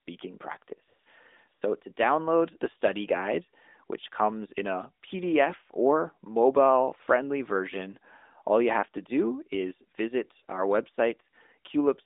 speaking practice. So, to download the study guide, which comes in a PDF or mobile friendly version, all you have to do is visit our website,